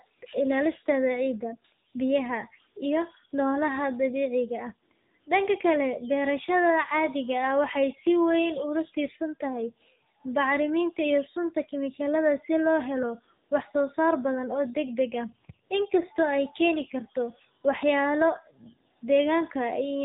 carrada, biyaha, iyo noocyada kala duwan ee noolaha. Tani waxay ka dhigeysaa arganiga mid waara oo badbaado u leh deegaanka iyo caafimaadka dadka. Dhanka kale, beerashada caadiga ah, inkasta oo ay keento wax-soo-saar degdeg ah, waxay halis u tahay wasakheynta deegaanka iyo